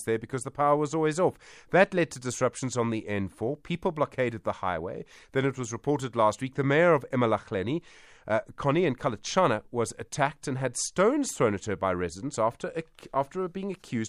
there because the power was always off. That led to disruptions on the N4. People blockaded the highway. Then it was reported last week the mayor of Emalahleni, uh, Conny Nkalitshana, was attacked and had stones thrown at her by residents after, eh, after being accused